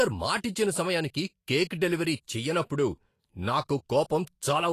మాటిచ్చిన సమయానికి cake delivery చేయనప్పుడు నాకు కోపం చాలా